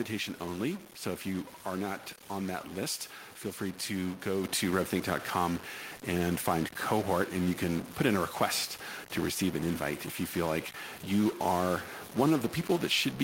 invitation only. So if you are not on that list, feel free to go to revthink.com and find cohort, and you can put in a request to receive an invite if you feel like you are one of the people that should